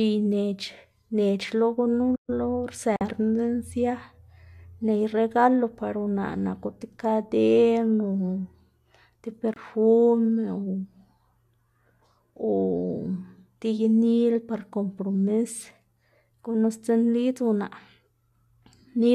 nnec̲h̲ nec̲h̲ lo gunu lo rser knu dzekna sia, ney regalo par unaꞌ naku ti kaden o ti perfume o o ti inil par kompromis, gunu szinn lidz unaꞌ, lidz